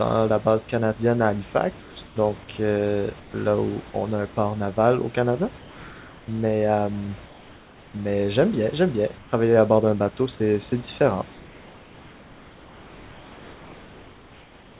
dans la base canadienne à Halifax, donc euh, là où on a un port naval au Canada. Mais, euh, mais j'aime bien, j'aime bien. Travailler à bord d'un bateau, c'est c'est différent.